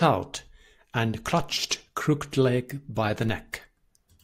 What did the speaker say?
out and clutched Crooked-Leg by the neck.